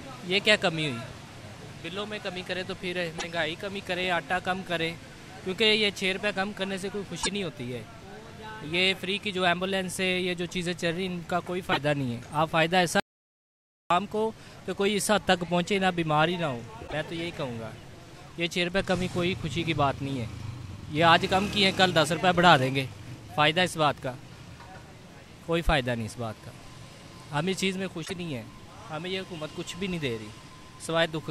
ये क्या कमी हुई बिलों में कमी करें तो फिर महंगाई कमी करें आटा कम करें क्योंकि ये छः रुपये कम करने से कोई खुशी नहीं होती है ये फ्री की जो एम्बुलेंस है ये जो चीज़ें चल रही इनका कोई फ़ायदा नहीं है आप फ़ायदा ऐसा आवाम को कि कोई इस हद तक पहुँचे ना बीमार ही ना हो मैं तो यही कहूँगा ये छः रुपये कमी कोई खुशी की बात नहीं है ये आज कम किए कल दस रुपये बढ़ा देंगे फ़ायदा इस बात का कोई फ़ायदा नहीं इस बात का हम इस चीज़ में खुश नहीं है हमें ये हुकूमत कुछ भी नहीं दे रही सवाए दुख